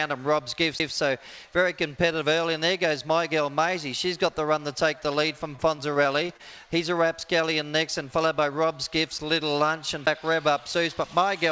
him. Rob's gift. So very competitive early. And there goes my girl Maisie. She's got the run to take the lead from Fonzarelli. He's a Rapscallion next and followed by Rob's gifts. Little Lunch and back Rev Up Seuss. But my girl